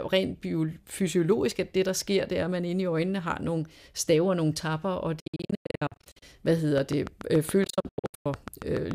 rent bio, fysiologisk, at det der sker, det er, at man inde i øjnene har nogle staver, nogle tapper, og det ene er hvad hedder det, øh, følsomt over for øh,